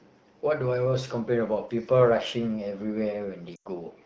what do I always complain about people rushing every where when they go